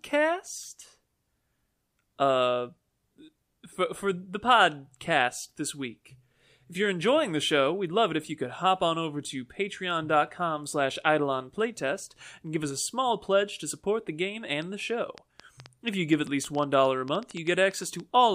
Uh, for, for the podcast this week. If you're enjoying the show, we'd love it if you could hop on over to patreon.com slash eidolonplaytest and give us a small pledge to support the game and the show. If you give at least $1 a month, you get access to all